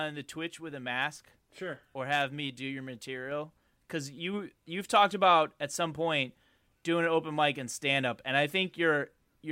the Twitch with a mask. Sure. Or have me do your material cuz you you've talked about at some point doing an open mic and stand up and I think your your